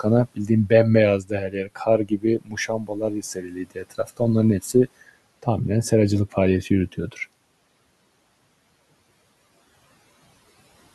Kalkan'a bildiğin bembeyazdı her yer. Kar gibi muşambalar seriliydi etrafta. Onların hepsi tahminen seracılık faaliyeti yürütüyordur.